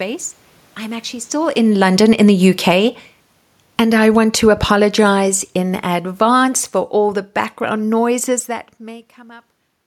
space. I'm actually still in London in the UK. And I want to apologize in advance for all the background noises that may come up.